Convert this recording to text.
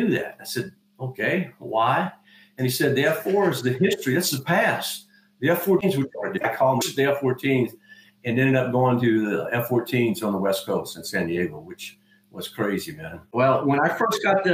do that. I said, Okay, why? And he said, The F4 is the history, that's the past. The F-14s would I called to the F-14s and ended up going to the F-14s on the West Coast in San Diego, which was crazy, man. Well, when I first got